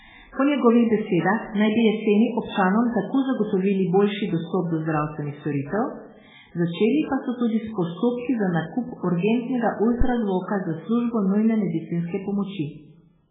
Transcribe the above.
Po njegovih besedah naj bi jeseni občanom tako zagotovili boljši dostop do zdravstvenih storitev, začeli pa so tudi s postopki za nakup urgentnega ultrazvoka za službo nujne medicinske pomoči.